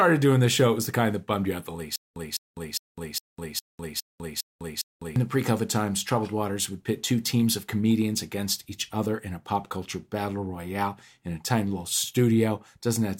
doing this show, it was the kind that bummed you out the least. the pre-COVID times, Troubled Waters would pit two teams of comedians against each other in a pop culture battle royale in a tiny little studio. Doesn't that